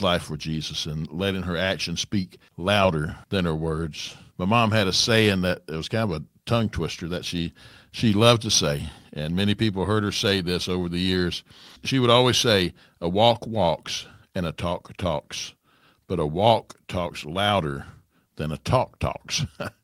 life for Jesus and letting her actions speak louder than her words. My mom had a saying that it was kind of a tongue twister that she she loved to say, and many people heard her say this over the years. She would always say, "A walk walks and a talk talks, but a walk talks louder than a talk talks.